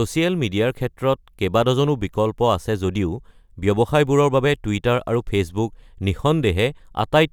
social মিডিয়াৰ ক্ষেত্ৰত কেবা ডজনো বিকল্প আছে যদিও ব্যৱসায়বোৰৰ বাবে টুইটাৰ আৰু ফেচবুক নিঃসন্দেহে